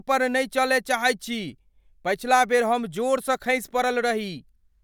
पर नहि चलय चाहैत छी। पछिला बेर हम बड़ जोरसँ खसि पड़ल रही।